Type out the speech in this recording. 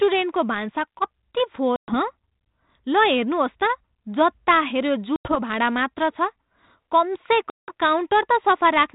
रेस्टुरेन्टको भान्सा कति फोहोर, हँ? ल हेर्नुहोस् त, जता हेऱ्यो जुठो भाँडा मात्र छ। कमसेकम काउन्टर त सफा राख्ने